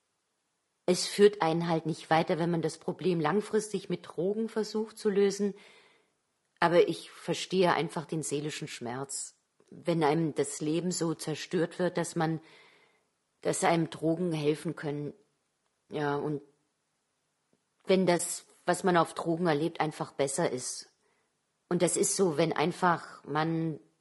Es führt einen halt nicht weiter, wenn man das Problem langfristig mit Drogen versucht zu lösen, aber ich verstehe einfach den seelischen Schmerz, wenn einem das Leben so zerstört wird, dass man, dass einem Drogen helfen können. Ja, und wenn das, was man auf Drogen erlebt, einfach besser ist. Und das ist so, wenn einfach man